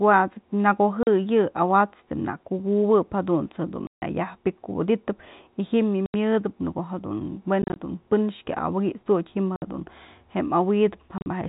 awa'atsap nëkojëy yë, awa'ats na kukubëpjadunt's jedun nayaj pyk kuwëdytëp y ji'im yë myëdë, në ko'o jedun, we'en jedun pën kya awëkyt'studyë ji'im jedun awydëp je'e mëjk